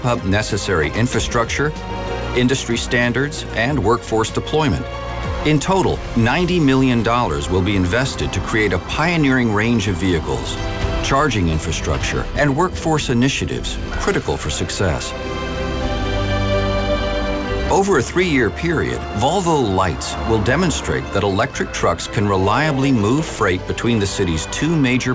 up necessary infrastructure, industry standards, and workforce deployment. In total, $90 million will be invested to create a pioneering range of vehicles charging infrastructure, and workforce initiatives critical for success. Over a three-year period, Volvo Lights will demonstrate that electric trucks can reliably move freight between the city's two major